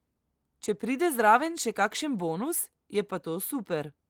Če pride zraven še kakšen bonus, je pa to super.